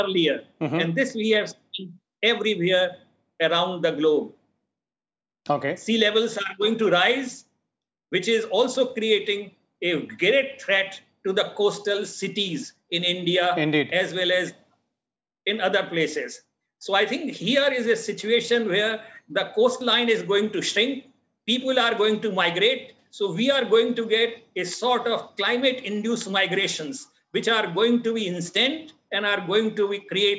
earlier. Mm-hmm. And this we have seen everywhere around the globe. Okay. Sea levels are going to rise, which is also creating a great threat to the coastal cities in India Indeed. as well as in other places. So I think here is a situation where the coastline is going to shrink, people are going to migrate. So we are going to get a sort of climate induced migrations, which are going to be instant and are going to create